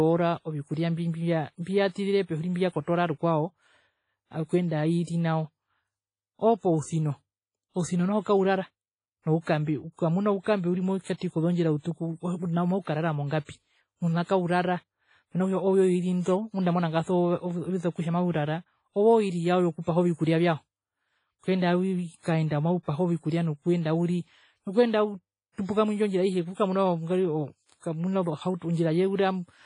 maiyoora ovikuria mbi mbia mbiyatizire pehuri mbiyakotoora rukwao okuyenda aairi nao. Oopousino ousino noho kaurara noukambe ukamuna oukambe uri mokati kozondjira utuku ouna maukarara mongapi mena kutja owo ozoiri ndo ngunda monangarasi oo zeso kutja maurara owo oiri yao yokupaha ovikuria vyao kuyenda maukaenda nokupaha ovikuria no kuyenda auri nokuyenda autupuka mwindjo ndjira aihe otjukamuna ozohauto ondjira yeura